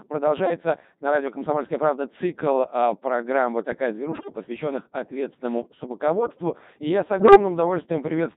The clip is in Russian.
Продолжается на радио «Комсомольская правда» цикл а, программ «Вот такая зверушка», посвященных ответственному собаководству. И я с огромным удовольствием приветствую